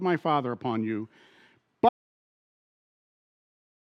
my Father upon you,